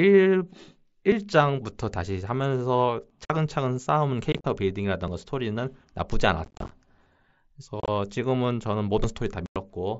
일 1장부터 다시 하면서 차근차근 싸아온 캐릭터 빌딩이라던가 스토리는 나쁘지 않았다. 그래서 지금은 저는 모든 스토리 다 밀었고